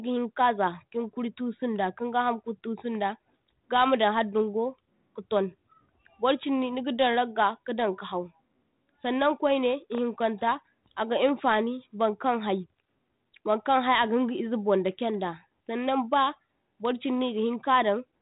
hinka za kin kuru tusunda, kinga ham kul tusunda ga madaŋ har dungo ka tun, bor chindi niga daŋ ragga kadaŋ ka hau, saŋnaŋ kwaine ihinkaŋta, aga infaŋi baŋkaŋ hai, baŋkaŋ hai aginga ize bun dakenda, saŋnaŋ ba bor chindi igahinka ka daŋ